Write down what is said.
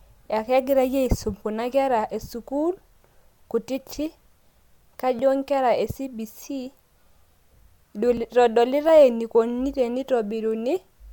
ake egirai aisum kuna kera e sukuul kutitik. Kajo nkera e CBC eitodolitai enikoni tenitobiruni